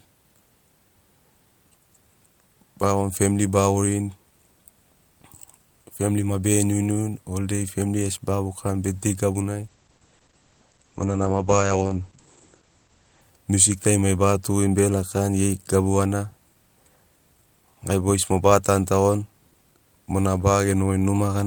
ba iagoni femli ba goririni femli ma bege niuniuni. Ol dei femli gesi baga bukani betdei gabunai monana ma baga iagoni miusik tarimari baga tugurini bege lakani geri gabu gana gai bois mogo baga tanu tagoni monana baga genogoini numa gana